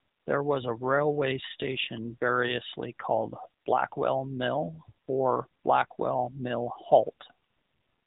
There was a railway station variously called "Blackwell Mill" or "Blackwell Mill Halt".